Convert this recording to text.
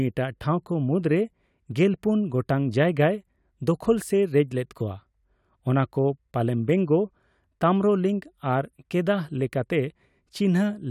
ᱮᱴᱟᱜ ᱴᱷᱟᱣ ᱠᱚ ᱢᱩᱫᱽ ᱨᱮ ᱜᱮᱞᱯᱩᱱ ᱜᱚᱴᱟᱝ ᱡᱟᱭᱜᱟᱭ ᱫᱚᱠᱷᱚᱞ ᱥᱮ ᱨᱮᱡ ᱞᱮᱫ ᱠᱚᱣᱟ ᱚᱱᱟᱠᱚ ᱯᱟᱞᱮᱢᱵᱮᱜᱝ, ᱛᱟᱢᱨᱚᱞᱤᱝ ᱟᱨ ᱠᱮᱫᱟᱦ ᱞᱮᱠᱟᱛᱮ ᱪᱤᱱᱦᱟᱹ